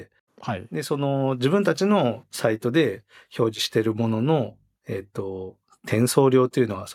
はい。で、その自分たちのサイトで表示してるものの、えっ、と、転送量ていうのは、そ